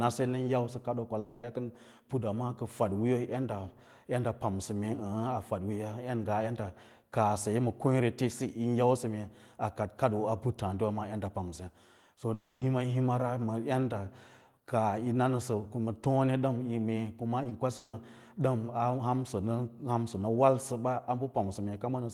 nasə nən yausə kaɗ kwalaariya kən, putwa maa kəi fadwiiyo yadda pamsə mee eẽ a fadwiiyoya ngaa yadda kaah saye ma kwěěre só kweẽretiꞌisi yin yausə mee a kad kadoo a puttǎǎdiwa yadda pamsəya hma himara nga yadda kaah yi nanəsə ma tone ɗəm kuma yin kwasinə ɗən a hanrisə nə walsəɓa abə pamsə mee kama nə